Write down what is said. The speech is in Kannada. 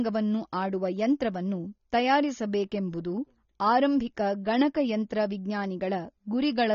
ಆಡುವ ಯಂತ್ರವನ್ನು ತಯಾರಿಸಬೇಕೆಂಬುದು ಆರಂಭಿಕ ಗಣಕಯಂತ್ರ ವಿಜ್ಞಾನಿಗಳ